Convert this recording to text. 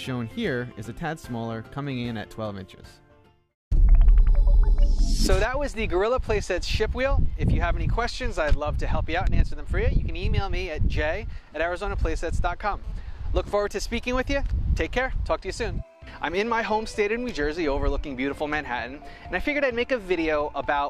shown here is a tad smaller, coming in at 12 inches. So that was the Gorilla Playset's ship wheel. If you have any questions, I'd love to help you out and answer them for you. You can email me at j at arizonaplaysets.com. Look forward to speaking with you. Take care. Talk to you soon. I'm in my home state of New Jersey overlooking beautiful Manhattan, and I figured I'd make a video about